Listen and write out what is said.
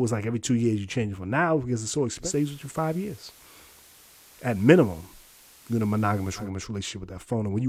was like every two years you change it. For now, because it's so expensive, it stays with you five years at minimum. You're in a monogamous relationship with that phone, and when you